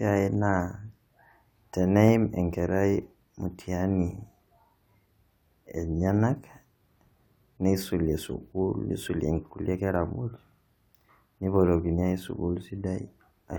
siai naa teneeim enkerai mtihani enyenak, nisulie sukuul nisulie kulie kerra pookin nipotokini ai sukuul sidai